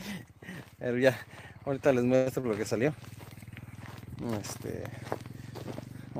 Pero ya, ahorita les muestro lo que salió. Este,